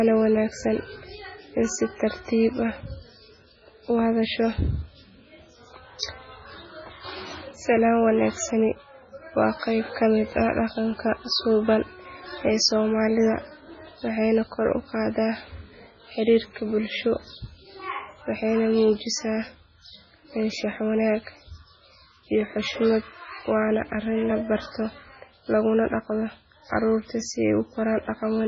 wanaagsan inaad si tartiib ah u hadasho salaan wanaagsani waa qayb ka mid ah dhaqanka suuban ee soomaalida waxayna kor u qaadaa xiriirka bulsho waxayna muujisaa anshax wanaag iyo xushmad waana arrin la barto laguna dhaqo carruurta si ay ugu koraan dhaqan